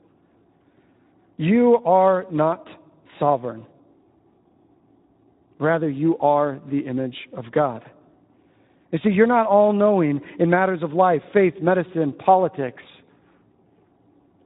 You are not sovereign, rather, you are the image of God. You see, you're not all knowing in matters of life, faith, medicine, politics.